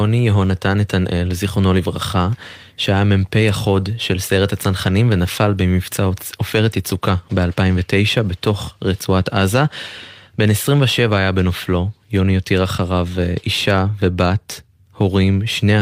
יהונתן נתנאל, זיכרונו לברכה, שהיה מ"פ החוד של סיירת הצנחנים ונפל במבצע עופרת יצוקה ב-2009 בתוך רצועת עזה. בן 27 היה בנופלו, יוני הותיר אחריו אה, אישה ובת, הורים, שני